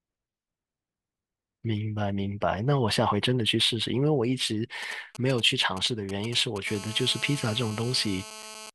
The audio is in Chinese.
明白明白，那我下回真的去试试，因为我一直没有去尝试的原因是，我觉得就是披萨这种东西，